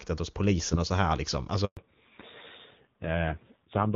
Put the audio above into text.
oss polisen och så här liksom? Alltså... Eh, så han börjar